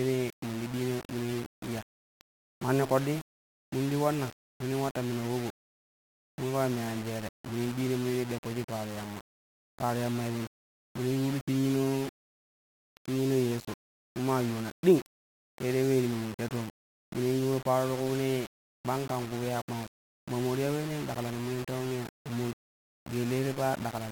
uleene mun ti diina munin ya. Manni ƙoɗɗi mun ti ulanna munin ular ta mina ulobo mun kama me an jere munin ɗiina mumin ti deppo shik paro yamma, para yammai ulen munin yuuro shinyi no yesho mun maa yuuna ding teerei ulee ti min mu sha toom muush yuuru paro ti kuune kpang kan ku ulee a kpangum ma mo ti ya uleenee daklani munin tewon munu ya moi gee le te pa daklani